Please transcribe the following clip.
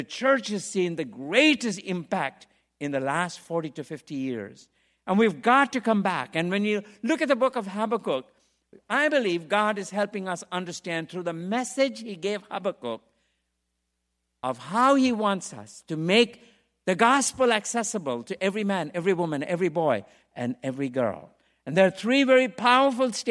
church has seen the greatest impact in the last 40 to 50 years. And we've got to come back. And when you look at the book of Habakkuk, I believe God is helping us understand through the message He gave Habakkuk of how He wants us to make the gospel accessible to every man, every woman, every boy, and every girl. And there are three very powerful